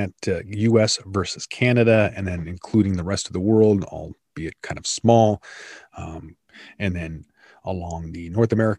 at uh, US versus Canada, and then including the rest of the world, albeit kind of small. Um, and then along the North American